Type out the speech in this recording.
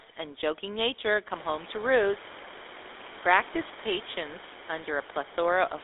and joking nature come home to roost. Practice patience under a plethora of